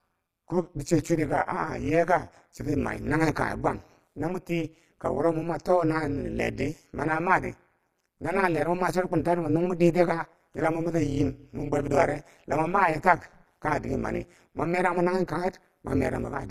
ko bo chwit chwerit kaa ye ka, chiti man nanghen kanghenr gwam namo tii kawuro mwi mo too naghen lee di manaa mati na nanghen leero moma choro kwinitaar chilumbo nung moditiyeka yila mo mwa ta yiim mon bwa biduware lamo mayetak kanghe diker mani momerangbo naghen kangher momerangbo kanghe